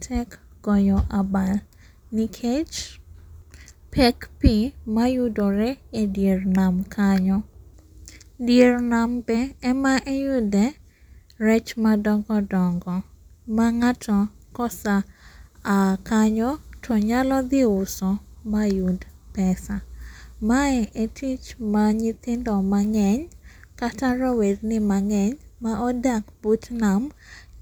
matek goyo abal nikech pek pii mayudore e dier nam kanyo. Dier nam be ema iyude rech madongo dongo mang'ato kosa aa kanyo tonyalo dhiuso mayud pesa. Mae e tich manyithindo mang'eny kata rowerni mang'eny maodak but nam